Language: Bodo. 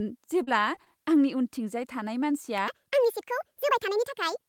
जेब्ला आंनि उनथिंजाय थानाय मानसिया आंनि सीटखौ जोबाय थानायनि थाखाय एयार